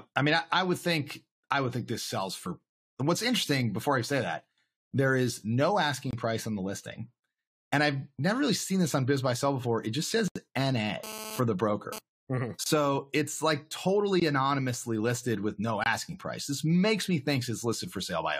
I mean, I, I would think I would think this sells for. And what's interesting before I say that, there is no asking price on the listing. And I've never really seen this on BizBuySell before. It just says NA for the broker. Mm-hmm. So it's like totally anonymously listed with no asking price. This makes me think it's listed for sale by